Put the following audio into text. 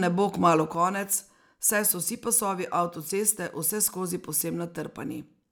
ne bo kmalu konec, saj so vsi pasovi avtoceste vseskozi povsem natrpani.